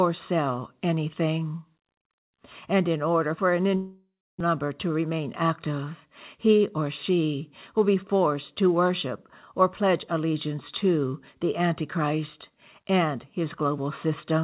or sell anything. And in order for an number to remain active, he or she will be forced to worship or pledge allegiance to the Antichrist and his global system.